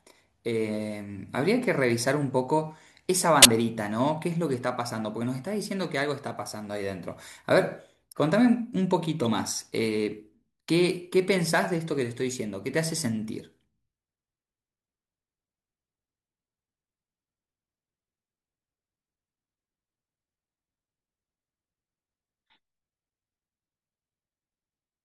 Eh, habría que revisar un poco esa banderita, ¿no? ¿Qué es lo que está pasando? Porque nos está diciendo que algo está pasando ahí dentro. A ver, contame un un poquito más. Eh, ¿qué, qué pensás de esto que te estoy diciendo? ¿Qué te hace sentir?